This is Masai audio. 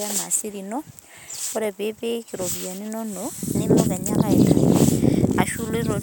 enaa siri ino, ore pipik iropiyiani inonok, nilo kenya aitayu. Ashu lotu